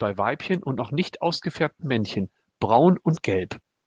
bei Weibchen und noch nicht ausgefärbten Männchen braun und gelb.